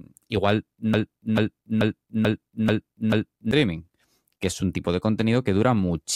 igual no streaming, que es un tipo de contenido que dura